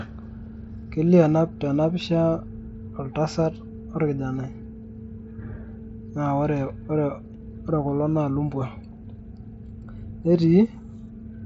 kelio tena pisha oltasat orkijanai. Na ore kulo na lumbwa.